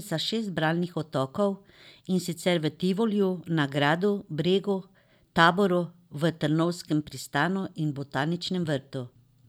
šest bralnih otokov, in sicer v Tivoliju, na Gradu, Bregu, Taboru, v Trnovskem pristanu in Botaničnem vrtu.